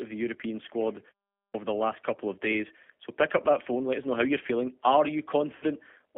of the European squad over the last couple of days. So pick up that phone. Let us know how you're feeling. Are you confident?